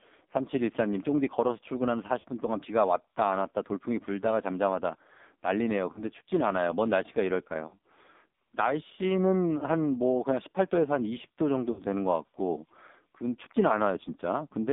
3714님, 쫑디 걸어서 출근하는 40분 동안 비가 왔다 안 왔다 돌풍이 불다가 잠잠하다 난리네요. 근데 춥진 않아요. 뭔 날씨가 이럴까요? 날씨는 한 뭐 그냥 18도에서 한 20도 정도 되는 것 같고, 그건 춥진 않아요, 진짜. 근데